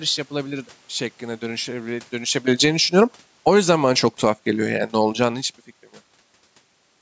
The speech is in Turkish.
iş yapılabilir şekline dönüşebile, dönüşebileceğini düşünüyorum. O yüzden bana çok tuhaf geliyor yani ne olacağını hiçbir fikrim yok.